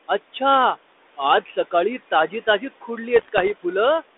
अच्छा! आज सकाळी ताजी ताजीच खुडलीयेत का ही फुलं?